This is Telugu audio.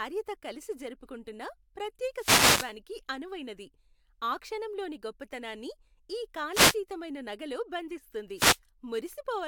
భార్యతో కలిసి జరుపుకుంటున్న ప్రత్యేక సందర్భానికి అనువైనది, ఆ క్షణంలోని గొప్పతనాన్ని ఈ కాలాతీతమైన నగలో బంధిస్తుంది. మురిసిపోవాల్సిందే!